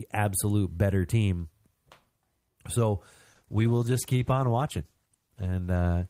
absolute better team. So we will just keep on watching, and uh,